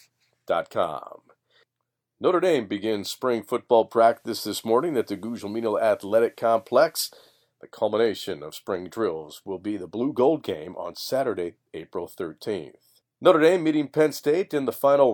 irishillustrated.com. Notre Dame begins spring football practice this morning at the Guglielmino Athletic Complex. The culmination of spring drills will be the Blue Gold game on Saturday, April 13th. Notre Dame meeting Penn State in the final